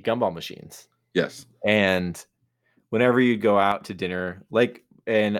gumball machines. Yes. And whenever you go out to dinner, like and